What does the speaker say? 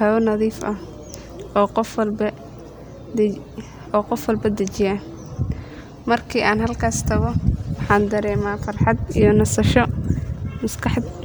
hawo nadiif ah oo qof walba dejiya. Markii aan halkaas tago, waxaan dareemaa farxad iyo nasasho